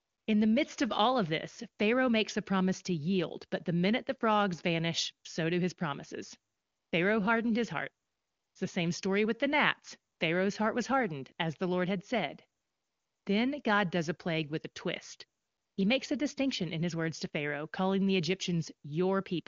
In the midst of all of this, Pharaoh makes a promise to yield, but the minute the frogs vanish, so do his promises. Pharaoh hardened his heart. It's the same story with the gnats. Pharaoh's heart was hardened, as the Lord had said. Then God does a plague with a twist. He makes a distinction in his words to Pharaoh, calling the Egyptians your people